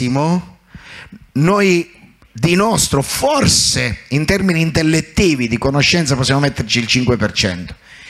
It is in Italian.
massimo, noi di nostro, forse in termini intellettivi, di conoscenza, possiamo metterci il 5%.